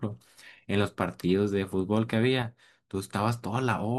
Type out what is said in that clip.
en los partidos de fútbol que había. Tú estabas toda la